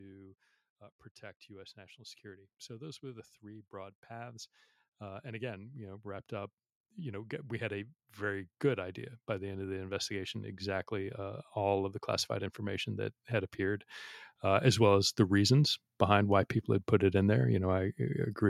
to uh, protect U.S. national security. So those were the three broad paths. Uh, and again, you know, wrapped up, you know, we had a very good idea by the end of the investigation exactly uh, all of the classified information that had appeared uh, as well as the reasons behind why people had put it in there you know i uh, agree